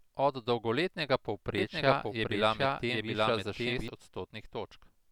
Od dolgoletnega povprečja je bila medtem višja za šest odstotnih točk.